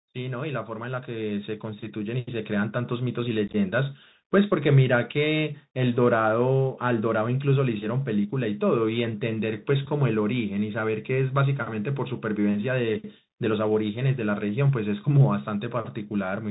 Sí, ¿no? Y la forma en la que se constituyen y se crean tantos mitos y leyendas, pues porque mira que El Dorado, al Dorado incluso le hicieron película y todo, y entender pues como el origen y saber que es básicamente por supervivencia de, de los aborígenes de la región, pues es como bastante particular, muy